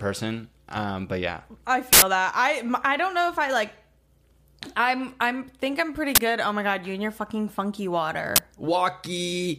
person. Um, but yeah, I feel that. I I don't know if I like. I'm I'm think I'm pretty good. Oh my god, you and your fucking funky water. Walkie.